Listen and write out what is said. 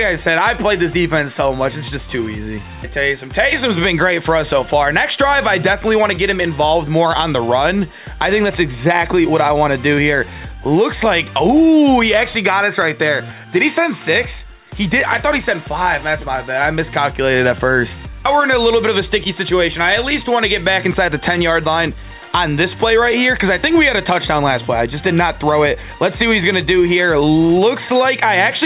I said, I played this defense so much. It's just too easy. Taysom. Taysom's been great for us so far. Next drive, I definitely want to get him involved more on the run. I think that's exactly what I want to do here. Looks like, oh, he actually got us right there. Did he send six? He did. I thought he sent five. That's my bad. I miscalculated at first. Now we're in a little bit of a sticky situation. I at least want to get back inside the 10-yard line on this play right here because I think we had a touchdown last play. I just did not throw it. Let's see what he's going to do here. Looks like I actually